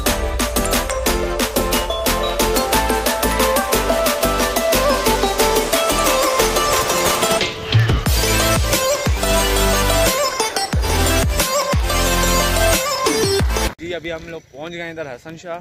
अभी हम लोग पहुंच गए इधर हसन शाह